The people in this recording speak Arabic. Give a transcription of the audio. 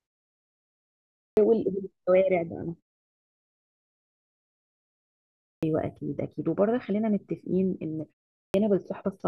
و- وال- والشوارع بقى ايوه اكيد اكيد وبرضه خلينا متفقين ان بجانب الصحبه